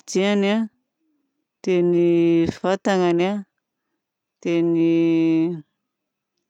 faladiany dia ny vatanany dia ny